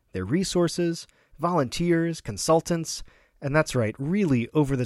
their resources, volunteers, consultants, and that's right, really over the